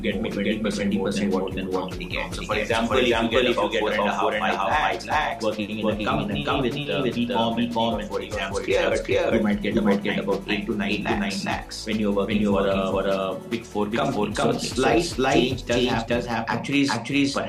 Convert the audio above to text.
more. You get me 20% more than what you would normally get. So for example, if you get about four and a half, five lakhs working in a company with uh, BCom and three or four exams cleared, you might get about nine to eight to nine lakhs when you're working for a big four company. So a slight change does happen. Actually,